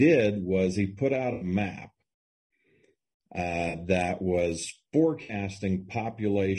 did was he put out map uh, that was forecasting population